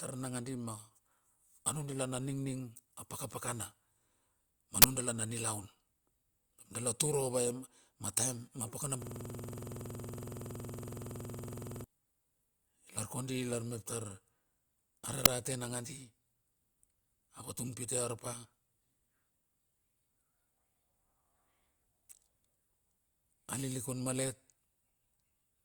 tar nangadi ma anumila na ningning a pakapakana. Ma nudala na nilaun. Dala tar ovae ma taem ma pa kanabung ilar kodi lar mep tar a rarate nangadi. Avatung pitearpa. A lilikun malet